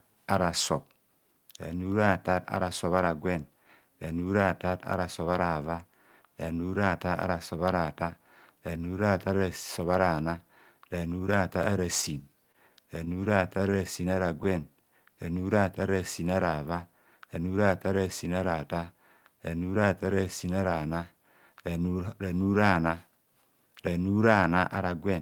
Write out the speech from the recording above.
ara sub ranu ratar ara sub ara gwen ranuratar ara sub arava ranuratar ara sub ara a far, ranuratar ara sub arana, ranu ratar ara sin, ranu ratar ara sin ara gwen ranu ratar ara sin ara ava, ranuratar ara sin ara tar, ranu ratar ara sin ara ana, ranu rana, ranurana ara gwen